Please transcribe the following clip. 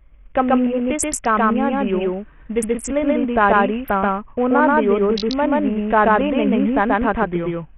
Communist ਕਾਮਿਆਂ ਦਿਓ discipline ਦੀ ਤਾਰੀਫ ਤਾਂ ਉਹਨਾਂ ਦਿਓ ਦੁਸ਼ਮਨ ਵੀ ਕਰਦੇ ਨਹੀਂ ਸਨ ਥੱਕਦਿਓ.